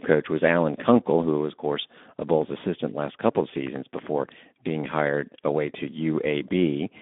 coach was Alan Kunkel, who was, of course, a Bulls assistant last couple seasons before being hired away to UAB.